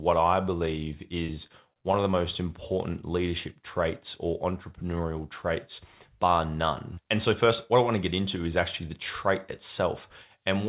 what I believe is one of the most important leadership traits or entrepreneurial traits, bar none. And so, first, what I want to get into is actually the trait itself. And